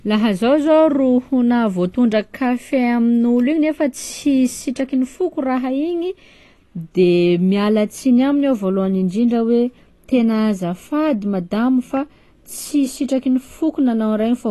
Laha zaho zô ro ho nahavoatondra kafe amin'olo igny nefa tsy sitraky ny foko raha igny, de miala tsiny aminy aho vôlohany indrindra hoe: tena azafady madamo fa tsy sitraky ny foko nanao regny fa